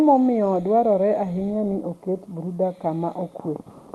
momiyo dwarore ahinya ni oket brooder kama okuwe?